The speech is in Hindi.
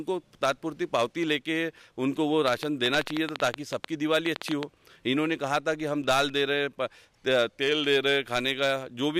उनको तात्पूर्ति पावती लेके उनको वो राशन देना चाहिए था ताकि सबकी दिवाली अच्छी हो इन्होंने कहा था कि हम दाल दे रहे तेल दे रहे खाने का जो भी